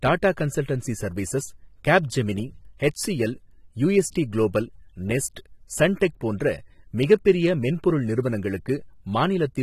Tata consultancy services, Capgemini, HCL, UST global, Nest, Suntec போன்ற மிகப்பெரிய மென்பொருள் நிறுவனங்களுக்கு மாநிலத்தில்